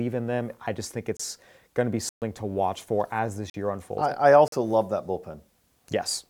in them. I just think it's going to be something to watch for as this year unfolds. I, I also love that bullpen. Yes,